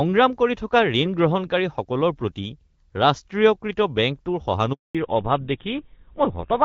সংগ্ৰাম কৰি থকা ঋণ গ্ৰহণকাৰীসকলৰ প্ৰতি ৰাষ্ট্ৰীয়কৃত বেংকটোৰ সহানুভূতিৰ অভাৱ দেখি মই হতবাক